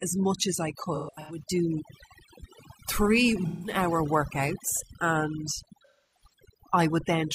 as much as I could. I would do three one hour workouts and I would then